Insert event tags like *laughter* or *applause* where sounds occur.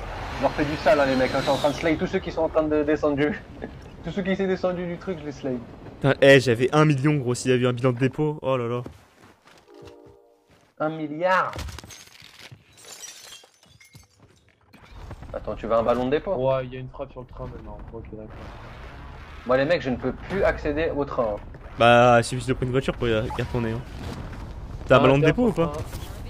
On leur du sale, hein, les mecs. Hein. Je en train de slay tous ceux qui sont en train de descendre du. *laughs* tous ceux qui s'est descendu du truc, je les slay. Eh, j'avais 1 million gros s'il y avait eu un bilan de dépôt. Oh là là. 1 milliard Attends, tu veux un ballon de dépôt Ouais, il y a une frappe sur le train maintenant. Ok, d'accord. Moi, les mecs, je ne peux plus accéder au train. Bah, il suffit de prendre une voiture pour y retourner. Hein. T'as un ah, ballon de dépôt ou pas